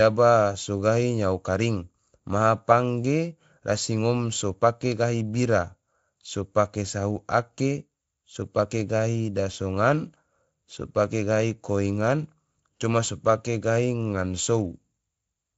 daba so gahi nyao karing. maha pang ge rasi ngom so pake gahi bira, so pake sau ake, so pake gahi daso ngan, so pake gahi koi ngan coma so pake gahi ngan sou